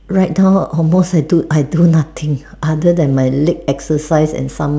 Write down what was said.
write down almost I do I do nothing other than my leg exercise and some